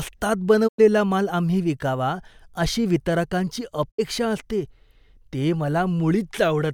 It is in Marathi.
स्वस्तात बनवलेला माल आम्ही विकावा अशी वितरकांची अपेक्षा असते ते मला मुळीच आवडत